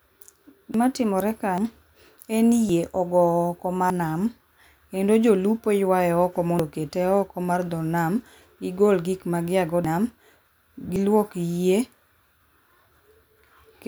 gimatimore kanyo en ni yie ogo oko mar nam kendo jolupo yuaye oko mondo okete oko mar dho nam, gigol gikma gia godo nam, giluok yie